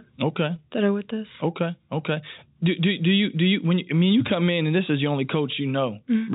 Okay. That are with us. Okay. Okay. Do, do, do you do you when you, I mean you come in and this is the only coach you know, mm-hmm.